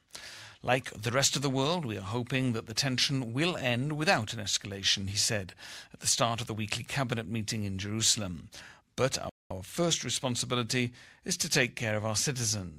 Like the rest of the world, we are hoping that the tension will end without an escalation, he said at the start of the weekly cabinet meeting in Jerusalem. But our first responsibility is to take care of our citizens.